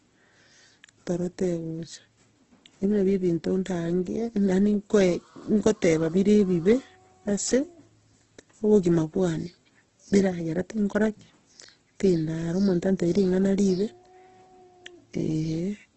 Toro tegocha. Ebio nabio ebinto ndaangie, yaani nkoe nkoteba ebire ebibe ase, obogima bwane, biragere tinkora ki? Tindara. Omonto antebia ringana riibe,